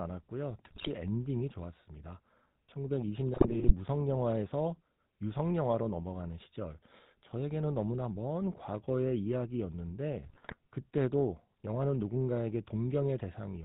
않았고요. 특히 엔딩이 좋았습니다. 1920년대의 무성영화에서 유성영화로 넘어가는 시절. 저에게는 너무나 먼 과거의 이야기였는데, 그때도 영화는 누군가에게 동경의 대상이었고,